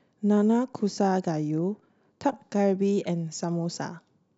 Nanakusa Gayu Dak Galbi and Samosa